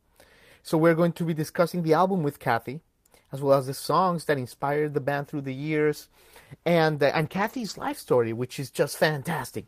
So, we're going to be discussing the album with Cathy as well as the songs that inspired the band through the years, and uh, and Cathy's life story, which is just fantastic,